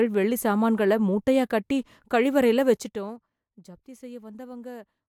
வெள்ளி சாமான்களை மூட்டையா கட்டி, கழிவறைல வெச்சிட்டோம்... ஜப்தி செய்ய வந்தவங்க,